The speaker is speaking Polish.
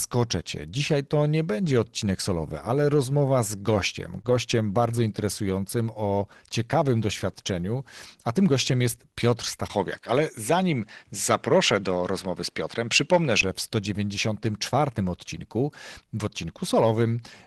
zaskoczę Cię. Dzisiaj to nie będzie odcinek solowy, ale rozmowa z gościem. Gościem bardzo interesującym o ciekawym doświadczeniu, a tym gościem jest Piotr Stachowiak. Ale zanim zaproszę do rozmowy z Piotrem, przypomnę, że w 194 odcinku, w odcinku solowym,